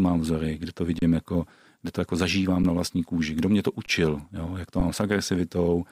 mám vzory, kde to vidím jako, kde to jako zažívám na vlastní kůži, kdo mě to učil, jo? jak to mám s agresivitou,